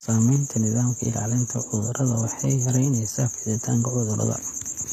Samaynta nidaamka ilaalinta cudurada waxa ay yaraynaysaa fiditaanka cudurada.